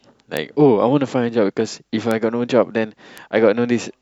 like oh I want to find a job because if I got no job then I got no this